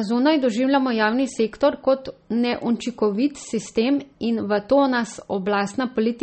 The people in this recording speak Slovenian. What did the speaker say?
zunaj doživljamo javni sektor kot neučinkovit sistem in v to nas oblastna politika